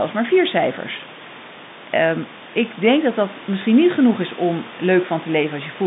maar vier cijfers. Ehm, ik denk dat dat misschien niet genoeg is om leuk van te leven als je